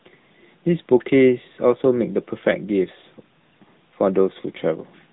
these bouquets also make the perfect gifts for those who travel